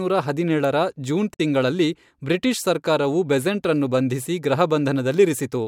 ಹದಿನೇಳರ, ಜೂನ್ ತಿಂಗಳಲ್ಲಿ ಬ್ರಿಟಿಷ್ ಸರ್ಕಾರವು ಬೆಸೆಂಟ್ರನ್ನು ಬಂಧಿಸಿ ಗೃಹಬಂಧನದಲ್ಲಿರಿಸಿತು.